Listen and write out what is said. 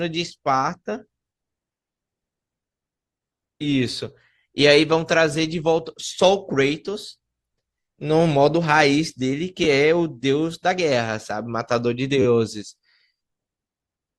de Esparta. Isso. E aí vão trazer de volta só o Kratos no modo raiz dele, que é o deus da guerra, sabe? Matador de deuses.